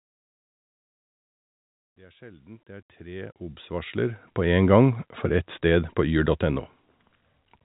Det er sjeldent det er tre obs-varsler på én gang for ett sted på yr.no.